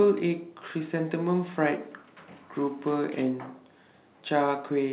Egg Chrysanthemum Fried Grouper and Chai Kuih